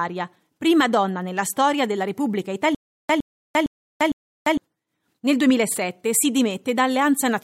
prima donna nella storia della Repubblica italiana Nel 2007 si dimette da Alleanza